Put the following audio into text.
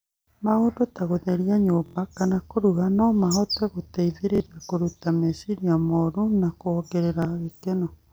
Maũndũ ta gũtheria nyũmba kana kũruga no mahote gũteithia kũruta meciria moru na kuongerera gĩkeno.